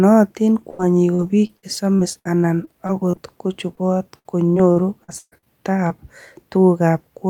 Naatin Kwonyik kobiik che samis anan angot chubot ya nyoru kasartab tuguk ab